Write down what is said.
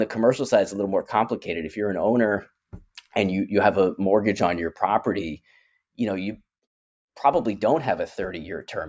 the commercial side, it's a little more complicated. If you're an owner and you you have a mortgage on your property, you know you probably don't have a 30 year term.